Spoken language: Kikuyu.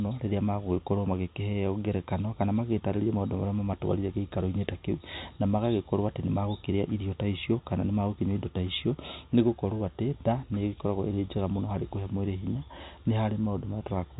rĩrĩa magũgĩkorwo magĩkĩheo ngerekano kana magĩtarĩrio maundũ marĩa mamatwarire gĩikaroinĩ ta kĩu. Na magagĩkorwo atĩ nĩmagũkĩrĩa irio ta icio kana nĩmagũkĩnyua indo ta icio nĩgũkorwo atĩ nda nĩ ĩgĩkoragwo ĩrĩ njega mũno harĩ kũhe mwĩrĩ hinya. Nĩ harĩ maũndũ marĩa tũragĩkorwo